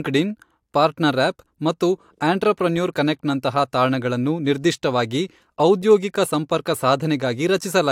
LinkedIn, PartnerUp ಮತ್ತು entrepreneur ಕನೆಕ್ಟ್ನಂತಹ ತಾಣಗಳನ್ನು ನಿರ್ದಿಷ್ಟವಾಗಿ ಔದ್ಯೋಗಿಕ ಸಂಪರ್ಕ ಸಾಧನೆಗಾಗಿ ರಚಿಸಲಾಗಿದೆ.